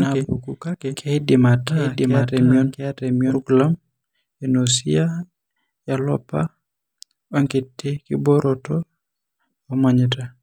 inaapuku, kake keidim ataa keeta emion orkulam, enausea, elopa, oenkiti kibooroto emonyita.